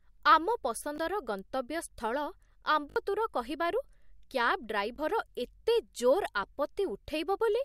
ଆମ ପସନ୍ଦର ଗନ୍ତବ୍ୟ ସ୍ଥଳ ଆମ୍ବତ୍ତୁର କହିବାରୁ, କ୍ୟାବ୍ ଡ୍ରାଇଭର ଏତେ ଜୋର୍ ଆପତ୍ତି ଉଠେଇବ ବୋଲି